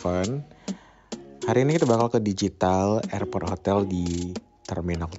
Zulfan. Hari ini kita bakal ke digital airport hotel di Terminal